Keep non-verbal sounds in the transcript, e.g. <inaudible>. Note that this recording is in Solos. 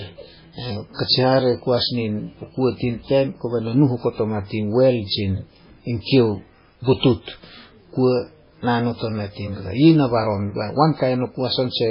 eh. Katsi hare oku as nin kuo tin teng. Kobe no nu okot oma tin wel tsin kiou, butut. Kuo nao not omea tin, yina baron, <unintelligible>